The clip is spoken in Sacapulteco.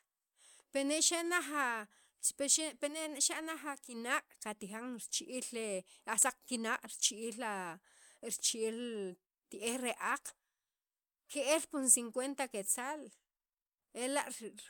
pene' xa' laj pene' xa' kinaq' katijan richi'iil e saq kinaq' rich'iil a richi'iil li ti'ej re aaq ke'el pi jun cincuenta quetzal ela' rajaal